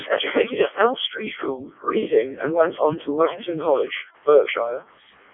was educated at Elstree School, Reading and went on to Wellington College, Berkshire.